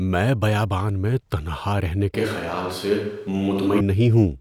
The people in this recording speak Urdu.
میں بیابان میں تنہا رہنے کے خیال سے مطمئن نہیں ہوں۔